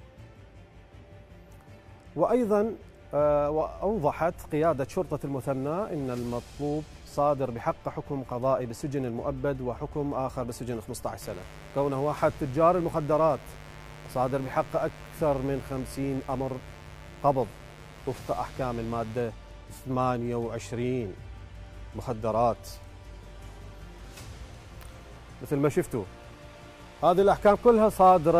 وايضا آه، اوضحت قياده شرطه المثنى ان المطلوب صادر بحق حكم قضائي بالسجن المؤبد وحكم اخر بالسجن 15 سنه كونه احد تجار المخدرات صادر بحق اكثر من 50 امر قبض وفق احكام الماده 28 مخدرات مثل ما شفتوا هذه الأحكام كلها صادرة